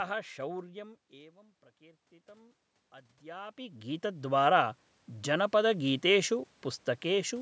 शौर्यं एवं प्रकिर्तितम् अद्यापि गीतद्वारा जनपदगीतेषु पुस्तकेषु